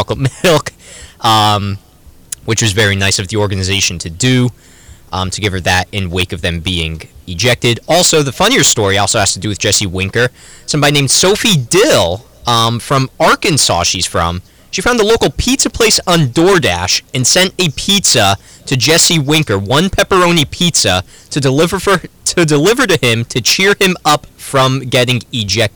chocolate milk, um, which was very nice of the organization to do, um, to give her that in wake of them being ejected. Also, the funnier story also has to do with Jesse Winker. Somebody named Sophie Dill um, from Arkansas, she's from. She found a local pizza place on DoorDash and sent a pizza to Jesse Winker, one pepperoni pizza to deliver for to deliver to him to cheer him up from getting ejected